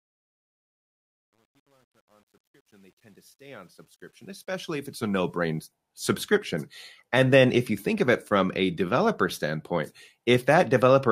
people on subscription. And when people are on subscription, they tend to stay on subscription, especially if it's a no brain subscription. And then if you think of it from a developer standpoint, if that developer